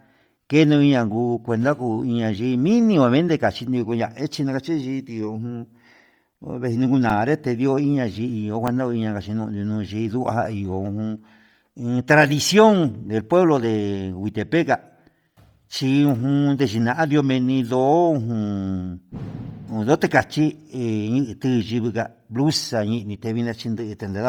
kenu yandu cuenta nguu indio na minimamente yechi nakachi ndio jun ndiunura arete chiu una yii, iho nguana kachi nonra chi iun tradicion del pueblo de hualtepec nga china ni ndio jun yuna ticachi iti yinga blusa nii ninguan nachinde